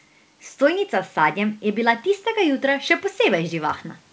Stojnica s sadjem je bila tistega jutra še posebej živahna.